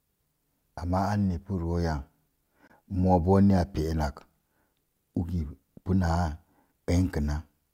Amaa anni pu rooya, moobo ni a pe'en nak, uki puna uekəna.